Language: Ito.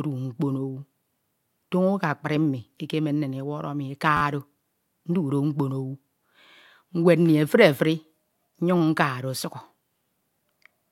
mkpo owu, toño ke akpri mi ke ekemen min eworo mi eka do, ndu do mkpon owu. Nwed nni efuri efuri nka do sukhọ,